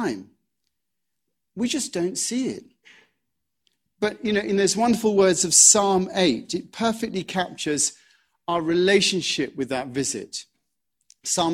time. We just don't see it. But, you know, in those wonderful words of Psalm 8, it perfectly captures our relationship with that visit. Psalm